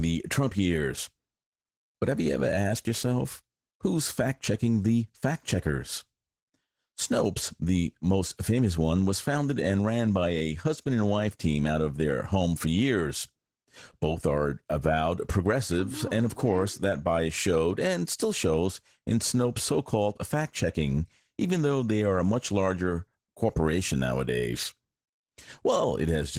the Trump years. But have you ever asked yourself, who's fact checking the fact checkers? Snopes, the most famous one, was founded and ran by a husband and wife team out of their home for years. Both are avowed progressives, and of course, that bias showed and still shows in Snopes' so called fact checking, even though they are a much larger corporation nowadays. Well, it has